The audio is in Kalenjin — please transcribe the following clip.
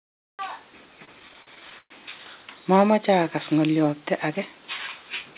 mameche akas ng'oliobde age